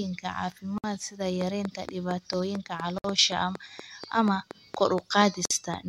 caafimaad sida yareenta dhibaatoyinka caloosha ama, ama koor u qaadista